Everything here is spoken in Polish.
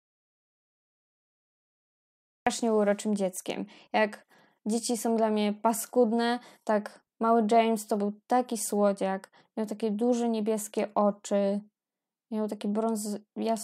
kolejowych. strasznie uroczym dzieckiem. Jak dzieci są dla mnie paskudne, tak mały James to był taki słodziak. Miał takie duże niebieskie oczy, miał takie brąz,